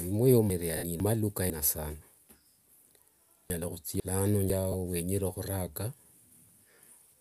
imuo yomumaluka iria yanina sanaa lano onyala khuthia wenyeree khuraka